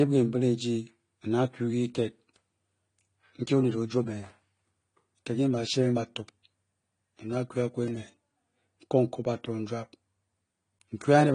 nuybe kanbelle ji inda ku te tie tel nke anel ojur me. Nfar